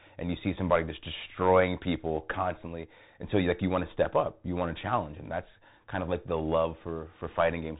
and you see somebody just destroying people constantly, until so you, like you want to step up, you want to challenge, and that's kind of like the love for for fighting games